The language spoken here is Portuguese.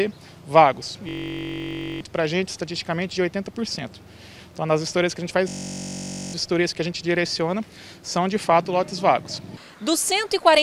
vagos. para a gente, estatisticamente, de 80%. Então, nas vistorias que a gente faz, vistorias que a gente direciona são, de fato, lotes vagos. Dos